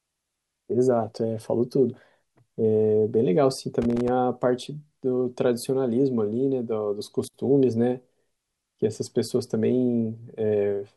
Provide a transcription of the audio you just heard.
Exato, é, falou tudo. É bem legal, sim, também a parte do tradicionalismo ali, né, do- dos costumes, né, que essas pessoas também, é,